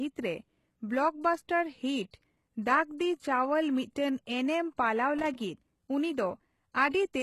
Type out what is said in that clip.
ᱥᱟᱹᱦᱤᱛ ᱨᱮ blockbuster hit ᱫᱟᱜᱽᱫᱤ ᱪᱟᱣᱞ ᱢᱤᱫᱴᱟᱝ ᱮᱱᱮᱢ ᱯᱟᱞᱟᱣ ᱞᱟᱹᱜᱤᱫ ᱩᱱᱤ ᱫᱚ ᱟᱹᱰᱤ